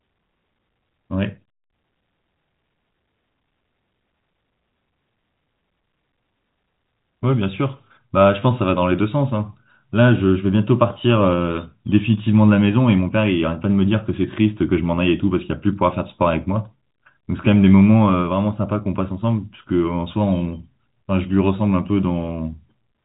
Ouais. Oui, bien sûr. Bah, je pense que ça va dans les deux sens, hein. Là, je, je vais bientôt partir euh, définitivement de la maison et mon père, il arrête pas de me dire que c'est triste que je m'en aille et tout parce qu'il n'y a plus pouvoir faire de sport avec moi. Donc, c'est quand même des moments euh, vraiment sympas qu'on passe ensemble, puisque en soi, on... enfin, je lui ressemble un peu dans,